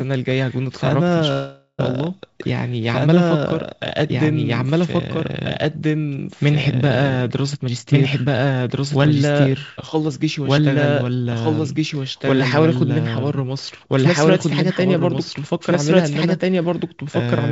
الجاية هكون اتخرجت إن شاء الله فأنا يعني عمال أفكر أقدم في منحة بقى دراسة ماجستير ولا اخلص جيشي واشتغل ولا ولا احاول اخد منحة بره مصر وفي نفس الوقت في حاجة تانية برضو كنت بفكر اعملها ان انا آه